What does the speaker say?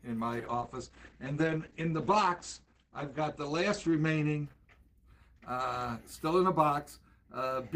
in my office. And then in the box, I've got the last remaining uh, still in a box, uh,